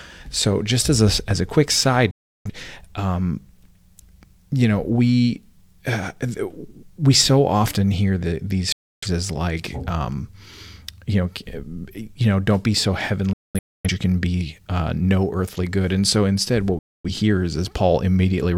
So, just as a, as a quick side um, you know, we uh, we so often hear the, these phrases like, um, you know, you know, don't be so heavenly minded that you can be uh, no earthly good. And so instead, what here is, is Paul immediately